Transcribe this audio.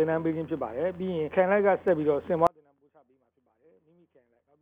င်တန်းပေးခြင်းဖြစ်ပါတယ်၊ ပြီးရင်ခရိုင်လိုက်ဆက်ပြီးတော့ သင်တန်းမျ